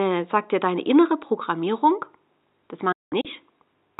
deine, sagt dir deine innere Programmierung, das machen wir nicht.